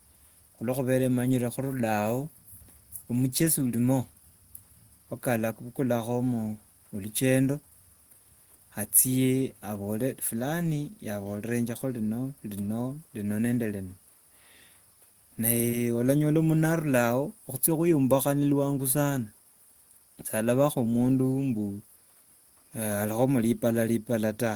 khulokhubera manyire khulura ao muchesi orimo mpaka alabukulakho- mo oluchendo achie abore fulani yaborerengekho rino rino nende rino. ona- nyola mundu mbu narulaao khucha khweyumbakha ni lwangu sana, salabakho mundu mbu arimo ripala- ripala ta!